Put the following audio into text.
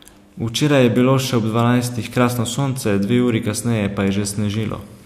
Včeraj je bilo še ob dvanajstih krasno sonce, dve uri kasneje pa je že snežilo.